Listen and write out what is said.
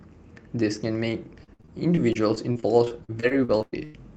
this can make individuals involved very wealthy